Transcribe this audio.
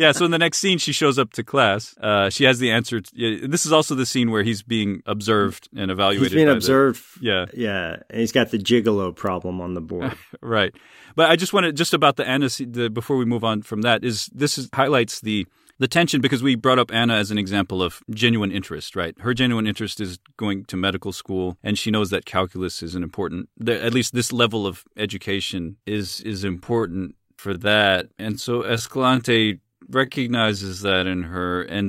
Yeah, so in the next scene, she shows up to class. Uh, she has the answer. To, this is also the scene where he's being observed and evaluated. He's being observed. The, yeah, yeah, and he's got the gigolo problem on the board. right, but I just wanted just about the antecedent before we move on from that is this is, highlights the the tension because we brought up Anna as an example of genuine interest, right? Her genuine interest is going to medical school, and she knows that calculus is an important, at least this level of education is is important for that. And so Escalante recognizes that in her, and